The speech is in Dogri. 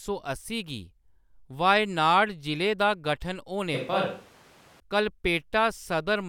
अस्सी गी वायनाड जिले दा गठन होने पर कलपेट्टा सदर